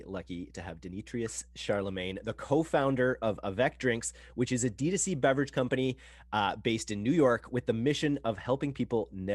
lucky to have Demetrius Charlemagne, the co founder of Avec Drinks, which is a D2C beverage company uh, based in New York with the mission of helping people